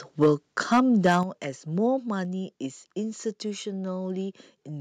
will come down as more money is institutionally